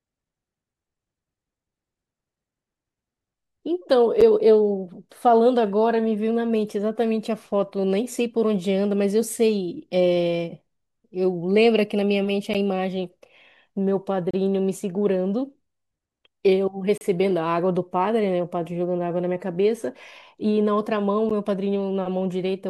Então, eu, eu falando agora, me veio na mente exatamente a foto. Eu nem sei por onde anda, mas eu sei. é, eu lembro aqui na minha mente a imagem do meu padrinho me segurando, eu recebendo a água do padre, né? O padre jogando água na minha cabeça. E na outra mão, meu padrinho, na mão direita,